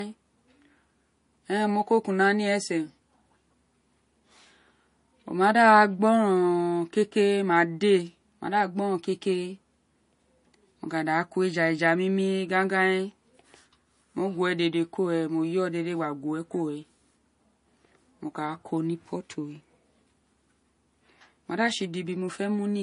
ira eren mo koko una we ni esen oma dà gbóròn ooo kekere de oma da gbóròn kekere de wo ka da kó eja eja mí mí wo ka mí gangan we ma gueve dèdè kuro ren mo yọ dede kuro ren mo ka koní pottí we oma da tsi idibi mo fé mu ní